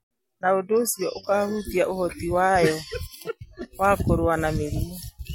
Na ũndũ ũcio ũkahutia ũhoti wayo wa kũrũa na mĩrimũ.